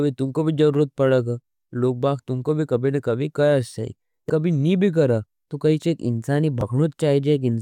तुमको भी जरूरत पड़ेगा। लोग बाग तुमको भी कभी ना कभी मदद नहीं भी करत। कोई इंसान भाव रखना